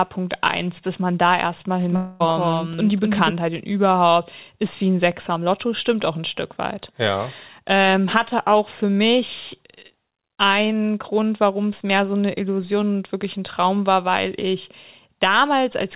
Punkt eins, bis man da erstmal hinkommt und die Bekanntheit und überhaupt ist wie ein Sechser am Lotto, stimmt auch ein Stück weit. Ja. Ähm, hatte auch für mich einen Grund, warum es mehr so eine Illusion und wirklich ein Traum war, weil ich damals als